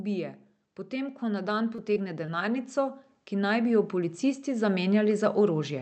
ubije, potem ko na dan potegne denarnico, ki naj bi jo policisti zamenjali za orožje.